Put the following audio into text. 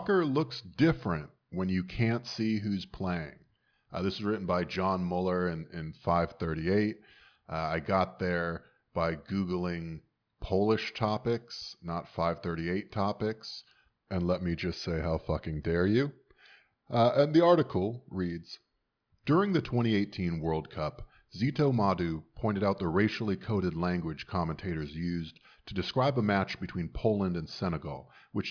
Looks Different When You Can't See Who's Playing." Uh, this is written by John Muller in, in 538. Uh, I got there by Googling Polish topics, not 538 topics. And let me just say, how fucking dare you? Uh, and the article reads During the 2018 World Cup, Zito Madu pointed out the racially coded language commentators used to describe a match between Poland and Senegal, which